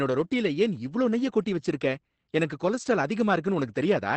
என்னோட ரொட்டில ஏன் இவ்ளோ நெய்ய கொட்டி வச்சிருக்க, எனக்கு கொலஸ்ட்ரால் அதிகமா இருக்குனு உனக்கு தெரியாதா?